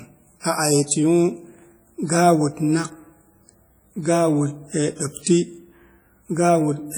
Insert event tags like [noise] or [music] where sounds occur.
Aye tiyungnwu, ga wud nak, ga wud [hesitation] dopti, ga